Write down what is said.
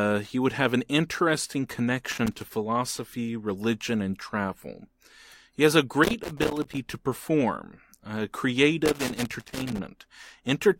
he would have an interesting connection to philosophy, religion, and travel. He has a great ability to perform, uh, creative in entertainment.